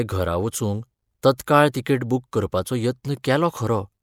घरा वचूंक tatkal ticket book करपाचो यत्न केलो खरो